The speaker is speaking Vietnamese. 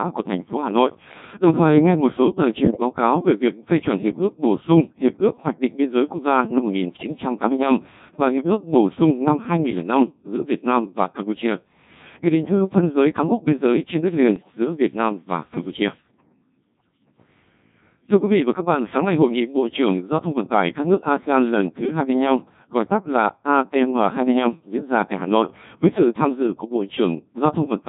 của thành phố Hà Nội, đồng thời nghe một số tờ trình báo cáo về việc phê chuẩn Hiệp ước bổ sung Hiệp ước Hoạch định Biên giới Quốc gia năm 1985 và Hiệp ước bổ sung năm 2005 giữa Việt Nam và Campuchia. Nghị định thư phân giới cắm mốc biên giới trên đất liền giữa Việt Nam và Campuchia. Thưa quý vị và các bạn, sáng nay hội nghị Bộ trưởng Giao thông Vận tải các nước ASEAN lần thứ 25, gọi tắt là ATM25, diễn ra tại Hà Nội với sự tham dự của Bộ trưởng Giao thông Vận